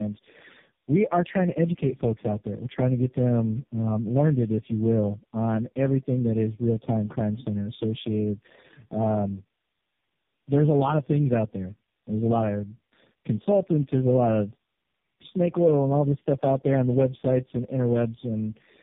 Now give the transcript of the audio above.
we are trying to educate folks out there. We're trying to get them um, learned it, if you will, on everything that is real time crime center associated. Um, there's a lot of things out there. There's a lot of consultants. There's a lot of snake oil and all this stuff out there on the websites and interwebs. And